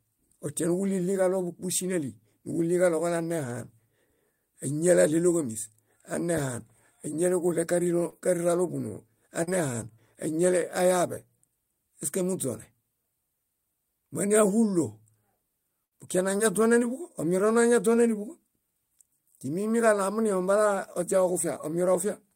otia núġuɭiɭiġaɭo buŝanali núġuɭiġaɭo koleanehaan áñaleaɭeloġamis, anehaan áñaleġuɭew karĩralo búnoo, anehaan áñale ayaaḃe eske muźone. Máñahulo bukianañaźoneniḃuġo? Omironaźoneniḃuġo. Timiimiġaɭo aminihom bala oźiaġofia, omirofa.